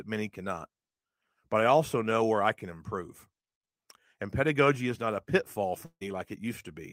that many cannot. But I also know where I can improve. And pedagogy is not a pitfall for me like it used to be,